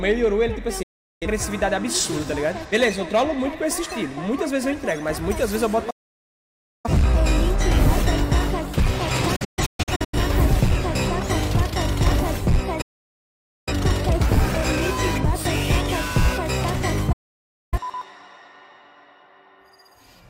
meu Yoru, ele, tipo assim, agressividade absurda, tá ligado? Beleza, eu trollo muito com esse estilo. Muitas vezes eu entrego, mas muitas vezes eu boto pra